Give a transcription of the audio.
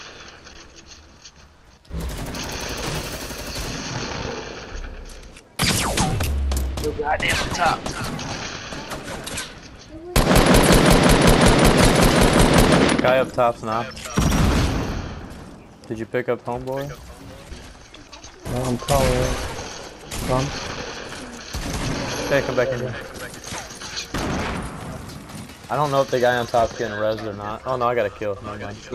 top. Guy up top's not. Did you pick up homeboy? No, I'm calling. Come. Hey, come back in here. I don't know if the guy on top's getting res or not. Oh no, I got a kill. No, no.